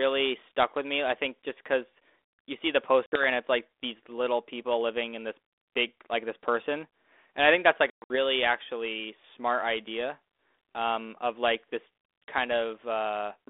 really stuck with me. I think just because you see the poster and it's like these little people living in this big like this person, and I think that's like a really actually smart idea um, of like this kind of uh,